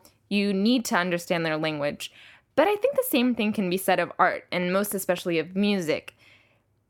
you need to understand their language. But I think the same thing can be said of art, and most especially of music.